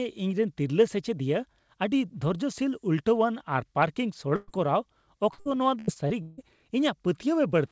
ᱤᱧᱨᱮᱱ ᱛᱤᱨᱞᱟᱹ ᱥᱮᱪᱮᱫᱤᱭᱟᱹ ᱟᱹᱰᱤ ᱫᱷᱳᱨᱡᱳᱥᱤᱞ ; ᱩᱞᱴᱟᱹᱣᱟᱱ ᱟᱨ ᱯᱟᱨᱠᱤᱝ ᱥᱚᱲᱠᱚ ᱠᱚᱨᱟᱣ ᱚᱠᱛᱚ ᱱᱚᱶᱟ ᱫᱚ ᱥᱟᱹᱨᱤ ᱜᱮ ᱤᱧᱟᱹᱜ ᱯᱟᱹᱛᱭᱟᱹᱣᱮ